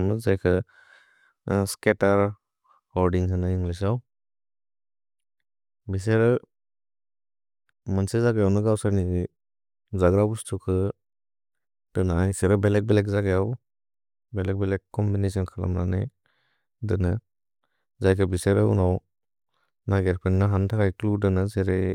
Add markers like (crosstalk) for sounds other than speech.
न (hesitation) जै क स्केतर् होअर्दिन्ग् जन इन्गेसौ। (hesitation) विसरे मन्से जग्रौ स्तुके दन है। विसरे बेलेक् बेलेक् जग्रौ, बेलेक् बेलेक् कोम्बिनिसिओन् कलम् दन। जै क विसरे उनौ नगेर्पिन हन् थकै तुलु दन। जेरे